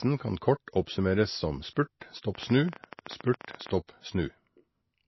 kan kort oppsummeres som "spurt, stopp, snu ; spurt, stopp, snu".